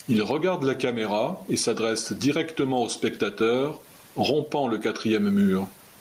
Il regarde la caméra et s'adresse directement au spectateur, rompant le quatrième mur.